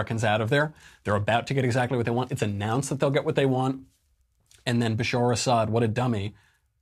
out of there. They're about to get exactly what they want. It's announced that they'll get what they want and then Bashar Assad, what a dummy,